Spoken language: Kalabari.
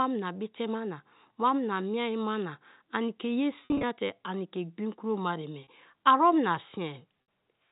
wana bite ma na, wana mieai ma na ani ke ye siia te ani ke gbei kro ma me, ari mia siai